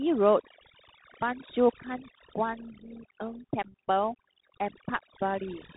Road Ban Siew San Kuan Im Tng Temple and Park Vale